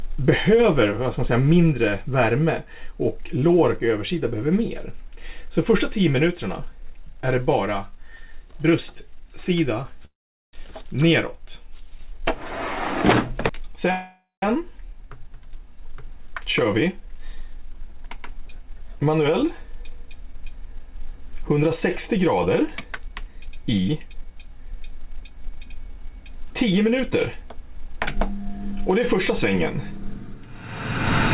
behöver vad ska man säga, mindre värme och lår och översida behöver mer. Så första 10 minuterna är det bara bröstsida neråt. Sen kör vi manuell 160 grader i 10 minuter. Och det är första svängen.